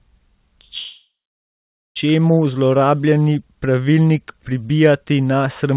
Čemu zlorabljeni pravilnik pribijati na